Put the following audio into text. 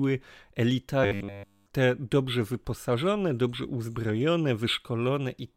elitarne, te dobrze wyposażone, dobrze uzbrojone, wyszkolone itd.